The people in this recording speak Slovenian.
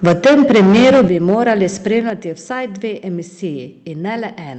V tem primeru bi morali spremljati vsaj dve emisiji, in ne le